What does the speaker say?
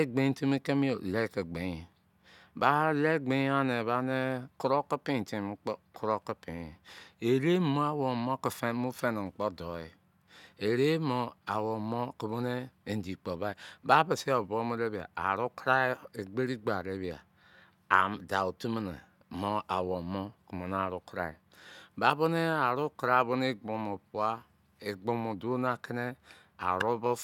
gbe timi keme yo ke ke gbe yo ba le gbe an ba ne koro ke pe timi kpo koro pe ere ma owo mo feni feni kpo do e ere mo owo mo ko bone indi kpo ba mise yo bo mo be aro da egberi gba ke da an da otu ne mo owomo mo na aro mo eri ba bo ne aro kara bone kpomo pua ekpo mo do a ke ne aro bo